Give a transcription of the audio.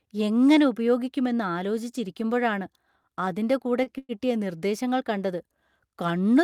എങ്ങനെ ഉപയോഗിക്കും എന്ന് ആലോചിച്ചിരിക്കുമ്പോഴാണ് അതിൻ്റെ കൂടെ കിട്ടിയ നിർദേശങ്ങൾ കണ്ടത്; കണ്ണു